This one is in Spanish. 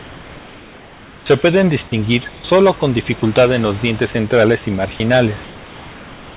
Se pueden distinguir sólo con dificultad en los dientes centrales y marginales.